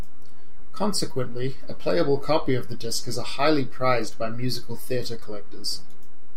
Consequently, a playable copy of the disc is highly prized by musical theatre collectors.